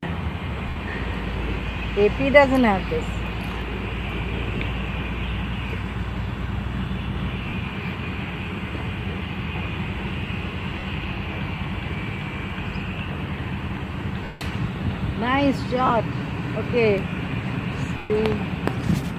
AP doesn't have this. Nice shot. Okay. Stay.